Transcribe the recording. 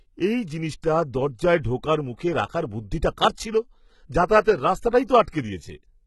এই জিনিসটা দরজায় ঢোকার মুখে রাখার বুদ্ধিটা কার ছিল? যাতায়াতের রাস্তাটাই তো আটকে দিয়েছে।